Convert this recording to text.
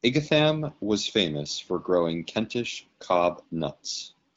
Ightham was famous for growing Kentish cob nuts.